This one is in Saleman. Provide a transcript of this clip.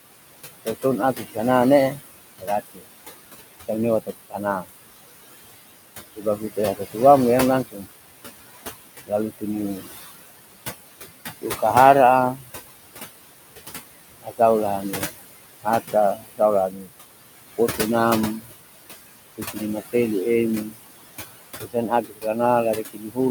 Souson abisananne berati siamnewa tatisanam sebab setelah hasasuam loiam langsung lalutuni sukahara hasaulani ata hasaulani potunam sutinimaseliem kepusam abis karna lariki